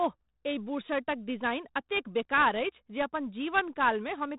ओह! एहि बुशर्टक डिजाइन एतेक बेकार अछि जे अपन जीवनकालमे हम